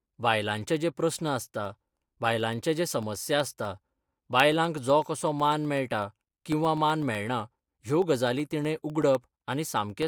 बायलांचे जे प्रस्न आसता बायलांचे जे समस्या आसता बायलांक जो कसो मान मेळटा किंवा मान मेळना ह्यो गजाली तिणें उगडप आनी सामकें